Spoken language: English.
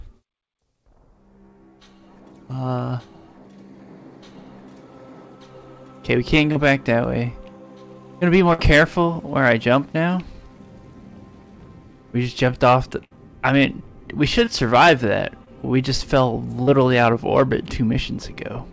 ahead. Uh. Okay, we can't go back that way. Gonna be more careful where I jump now. We just jumped off the... I mean, we should survive that. We just fell literally out of orbit two missions ago.